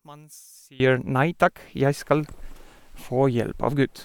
Nei takk, jeg skal få hjelp av Gud.